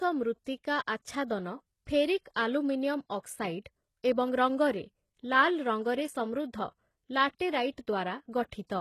ମୃତ୍ତିକା ଆଚ୍ଛାଦନ ferric aluminium oxide ଏବଂ ରଙ୍ଗରେ ଲାଲ୍ ରଙ୍ଗରେ ସମୃଦ୍ଧ ଲାଟେରାଇଟ୍ ଦ୍ୱାରା ଗଠିତ ।